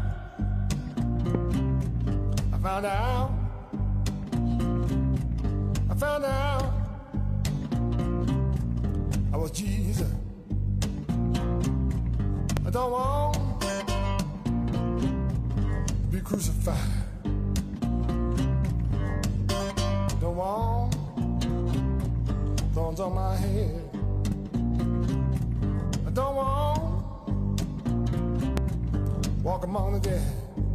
I found out, I found out I was Jesus. I don't want to be crucified. wall, thorns on my head. I don't want walk among the dead.